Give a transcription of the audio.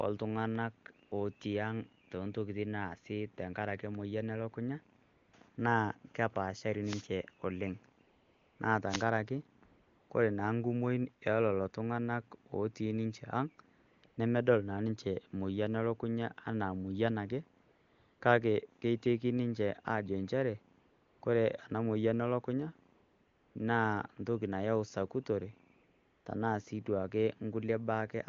oltung'anak otii aang' toontokin naasita tenkaraki emoyian e lukunya, naa kepaashari ninche oleng', naa tenkaraki ore naa enkumoi o lelo tung'ana otii ninche aang', nedol naa ninche emoyian e lukunya anaa emoyian ake, kake keiteki ninche ajo nchere Kore ena moyian elukunya naa entoki nayau sakutore, tanaa sii duo ake inkulie baa